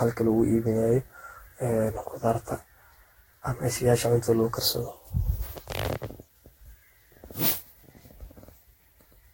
halka lagu iibinayo khudarta ama meesh yasha cuntada lagu karsado ama lagu iibiyo oo lagu